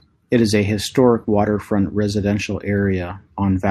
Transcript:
It is a historic waterfront residential area on